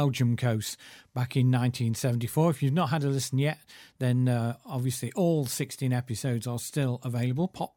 Belgium coast back in 1974. If you've not had a listen yet, then uh, obviously all 16 episodes are still available. Pop